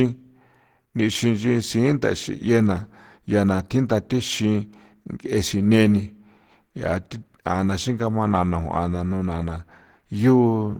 nixin nchi sintha xi'iena ya na thitha thexin ng'e sineni ya thi t'ana xingama nano a na nu a na yuu